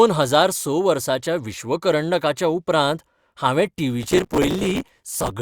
हजार स वर्साच्या विश्वकरंडकाच्या उपरांत हांवें टिवीचेर पळयल्ली